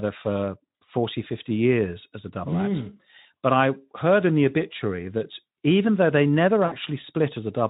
for 40, 50 years as a double mm. act. Hmm. But I heard in the obituary that even though they never actually split as a double